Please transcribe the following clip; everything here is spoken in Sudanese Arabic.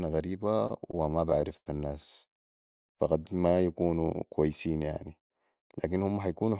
غريبة ومايعرف الناس فقد ما يكونو كويسين يعني لكن هم ح يكونو